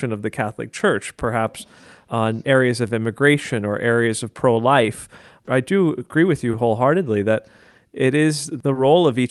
of the Catholic Church, perhaps on areas of immigration or areas of pro life I do agree with you wholeheartedly that it is the role of each